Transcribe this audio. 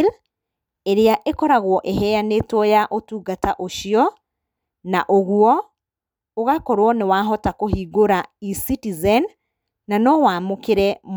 ĩrĩa ĩkoragwo ĩheanĩtwo ya ũtungata ũcio, na ũguo, ũgakorwo nĩwahotakũhingũra eCitizen, na nowamũkĩre